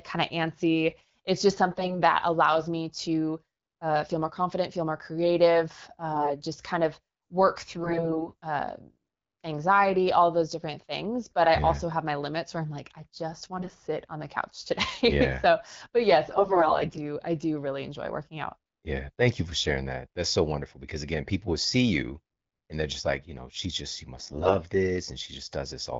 kind of antsy. It's just something that allows me to uh, feel more confident, feel more creative, uh, just kind of work through uh, anxiety, all those different things. But I yeah. also have my limits where I'm like, I just want to sit on the couch today. Yeah. so, but yes, overall, I do, I do really enjoy working out. Yeah. Thank you for sharing that. That's so wonderful because again, people will see you and they're just like, you know, she just, she must love this and she just does this all